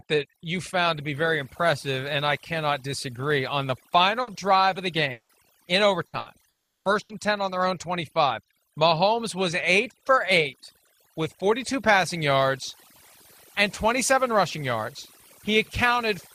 that you found to be very impressive, and I cannot disagree. On the final drive of the game, in overtime, first and 10 on their own 25, Mahomes was eight for eight with 42 passing yards and 27 rushing yards. He accounted